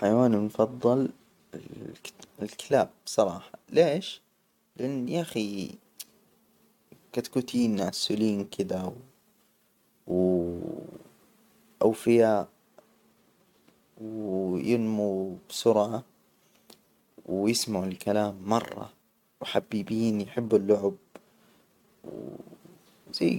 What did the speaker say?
حيوانى المفضل ال- الكلاب بصراحة ليش؟ لأن يا أخي كتكوتين وعسولين كده و أوفياء، وينمو بسرعه، ويسمعوا الكلام مرة وحبيبين يحبوا اللعب، زي